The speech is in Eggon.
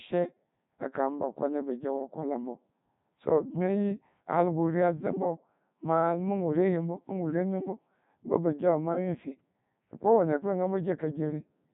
oshye eka omba kone ba gi wo akola mbo, so, bmyeyi, alagore aze mbo omba ba gi wo moanwyefifi kowene ekpla ñaa gi ka gi ri,